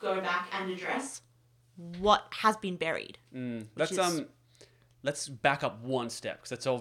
go back and address what has been buried. Mm. Let's is... um, let's back up one step because that's all